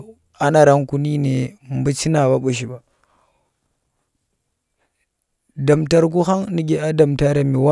baanda anangku nune ku khan nuke a damta rem wa